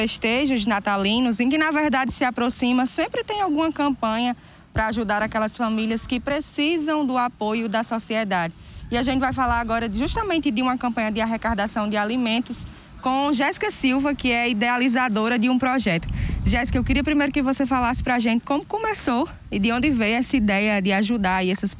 festejos natalinos, em que na verdade se aproxima, sempre tem alguma campanha para ajudar aquelas famílias que precisam do apoio da sociedade. E a gente vai falar agora justamente de uma campanha de arrecadação de alimentos com Jéssica Silva, que é idealizadora de um projeto. Jéssica, eu queria primeiro que você falasse para a gente como começou e de onde veio essa ideia de ajudar essas